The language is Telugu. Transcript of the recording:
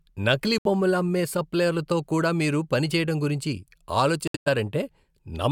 నకిలీ బొమ్మలు అమ్మే సప్లయర్లతో కూడా మీరు పని చేయటం గురించి ఆలోచిస్తారంటే